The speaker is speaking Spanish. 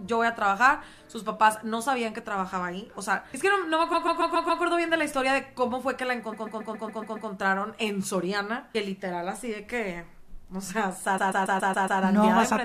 yo voy a trabajar. Sus papás no sabían que trabajaba ahí. O sea, es que no, me acuerdo bien de la historia de cómo fue que la encontraron en Soriana, que literal así de que... O sea, Sara, No vas a